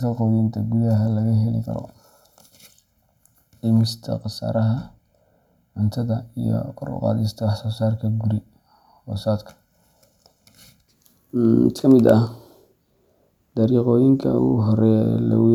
quudinta gudaha laga heli karo, dhimista khasaaraha cuntada, iyo kor u qaadista wax-soo-saarka guri-hoosaadka. Mid ka mid ah dariiqooyinka ugu horreeya ee lagu